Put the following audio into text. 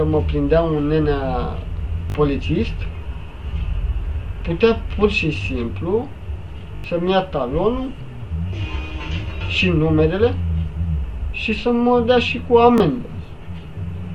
mă prindea un nenea polițist, putea pur și simplu să-mi ia talonul și numerele și să mă dea și cu amendă.